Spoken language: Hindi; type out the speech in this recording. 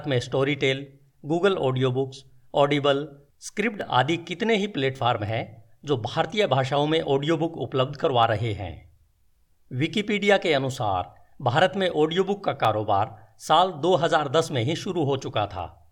में Storytel Google audio books Audible script आदि कितने ही प्लेटफॉर्म हैं जो भारतीय भाषाओं में ऑडियो बुक उपलब्ध करवा रहे हैं विकिपीडिया के अनुसार भारत में ऑडियो बुक का कारोबार साल 2010 में ही शुरू हो चुका था